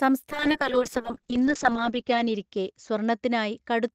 സംസ്ഥാന കലോത്സവം ഇന്നു സമാപിക്കാനിരിക്കേ സ്വർണത്തിനായി കടുത്ത